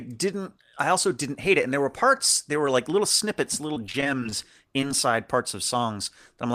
didn't I also didn't hate it. And there were parts, there were like little snippets, little gems inside parts of songs that I'm